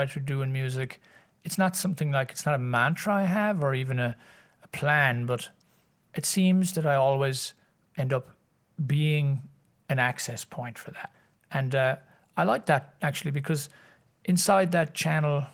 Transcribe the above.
to do in music, it's not something like it's not a mantra I have or even a, a plan, but it seems that I always end up being an access point for that. And uh, I like that actually because inside that channel,